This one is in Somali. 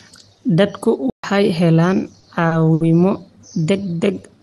Dadku waxay helaan caawimo degdeg